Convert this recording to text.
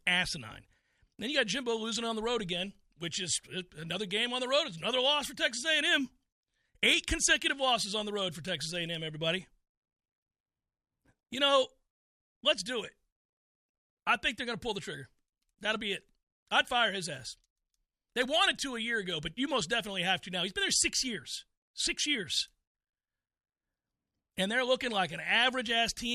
asinine. Then you got Jimbo losing on the road again, which is uh, another game on the road. It's another loss for Texas A&M. Eight consecutive losses on the road for Texas A&M. Everybody, you know, let's do it. I think they're going to pull the trigger. That'll be it. I'd fire his ass. They wanted to a year ago, but you most definitely have to now. He's been there six years. Six years. And they're looking like an average ass team